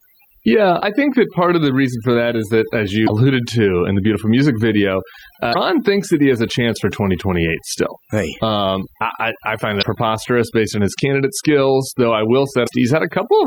Yeah, I think that part of the reason for that is that, as you alluded to in the beautiful music video, uh, Ron thinks that he has a chance for 2028 still. Hey. Um, I, I find preposterous based on his candidate skills, though I will say, I he's had a couple of